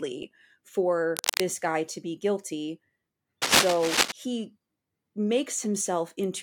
for this guy to be guilty." So he makes himself into